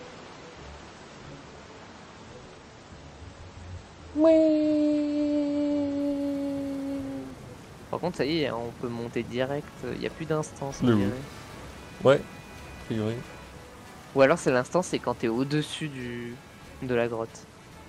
Par contre, ça y est, on peut monter direct, il n'y a plus d'instance. Ouais, priori. Ou alors c'est l'instant, c'est quand t'es au-dessus du de la grotte.